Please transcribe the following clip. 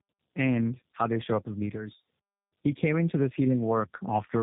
and how they show up as leaders. He came into this healing work after